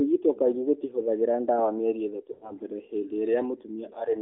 Kũrigitwo kaingĩ gũtihũthagĩra ndawa mĩeri ĩthatũ mbere ya hĩndĩ ĩrĩa mũtumia arĩ